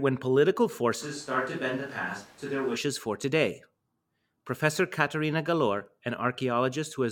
when political forces start to bend the past to their wishes for today. Professor Katerina Galor, an archaeologist who has